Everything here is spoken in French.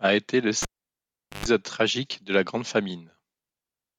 a été le épisode tragique de la Grande Famine.